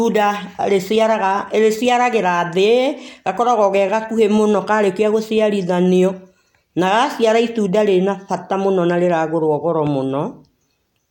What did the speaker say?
]itũnda rĩciaraga rĩciaragĩrathĩ gakoragwo ge gakũhĩ mũno karĩkia gũciarĩthanio na gagaciara itũnda rĩna bata mũno na rĩragũrwo goro mũno